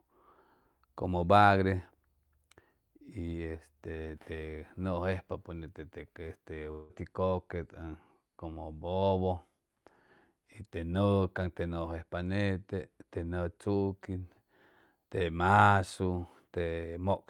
como bage l este yog jejpapo yete te wuti coque te como bobo y te yto canj te yto jejpapo yete te tsuguin l masu te mucshi